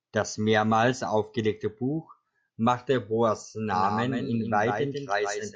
Das mehrmals aufgelegte Buch machte Boas Namen in weiten Kreisen